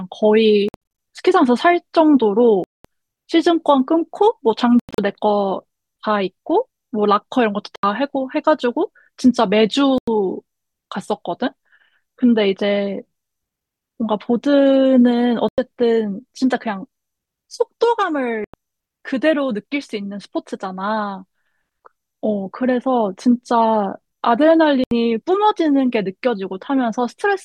거의 스키장에서 살 정도로 시즌권 끊고 뭐 장비도 내 거 다 있고 뭐 락커 이런 것도 다 해고 해가지고 진짜 매주 갔었거든. 근데 이제 뭔가 보드는 어쨌든 진짜 그냥 속도감을 그대로 느낄 수 있는 스포츠잖아. 어, 그래서 진짜 아드레날린이 뿜어지는 게 느껴지고 타면서 스트레스도